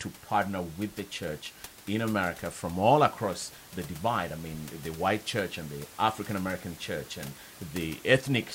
to partner with the church in America from all across the divide. I mean, the white church and the African American church and the ethnic